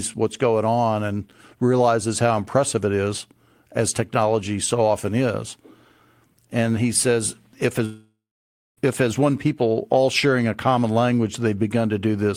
what's going on and realizes how impressive it is, as technology so often is. And he says, if as if as one people, all sharing a common language, they've begun to do this,